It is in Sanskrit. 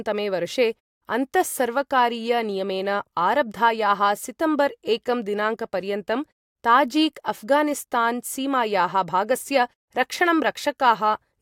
तमे वर्षे अन्तःसर्वकारीयनियमेन आरब्धायाः सितम्बर् एकं दिनाङ्कपर्यन्तं ताजीक् अफ्गानिस्तान्सीमायाः भागस्य रक्षणं रक्षकाः